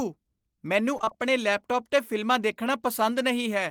ਮੈਨੂੰ ਆਪਣੇ ਲੈਪਟਾਪ 'ਤੇ ਫ਼ਿਲਮਾਂ ਦੇਖਣਾ ਪਸੰਦ ਨਹੀਂ ਹੈ